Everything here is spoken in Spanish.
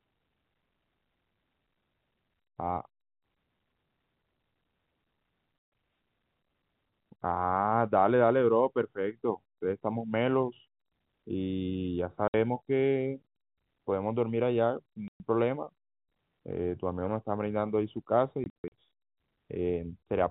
Ah, ah, dale, dale, bro, perfecto. Ustedes estamos melos y ya sabemos que podemos dormir allá sin ningún problema. Eh, tu amigo nos está brindando ahí su casa y pues eh, sería